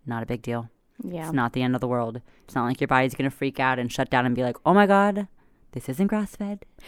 not a big deal. Yeah. It's not the end of the world. It's not like your body's going to freak out and shut down and be like, "Oh my god, this isn't grass fed."